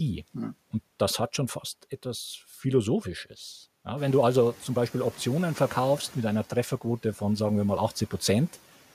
Ja. Und das hat schon fast etwas Philosophisches. Ja, wenn du also zum Beispiel Optionen verkaufst mit einer Trefferquote von, sagen wir mal, 80 Prozent,